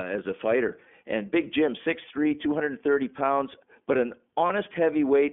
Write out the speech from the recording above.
as a fighter. And Big Jim, 6'3", 230 pounds, but an honest heavyweight,